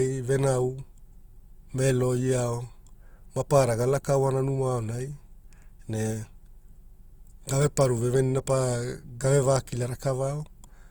venau, Melo, Iao, maparara gelakana numai ne gave para vevenina pa, gave vaikila rakavao.